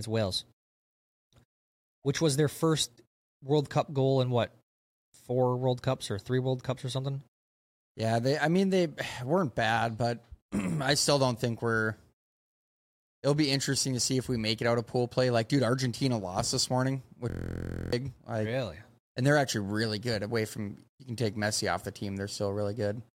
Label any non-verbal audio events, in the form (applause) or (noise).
Wales, which was their first World Cup goal in what four World Cups or three World Cups or something. Yeah, they. I mean, they (sighs) weren't bad, but (clears throat) I still don't think we're it'll be interesting to see if we make it out of pool play. Like, dude, Argentina lost this morning, which big. really? And they're actually really good. Away from you can take Messi off the team, they're still really good.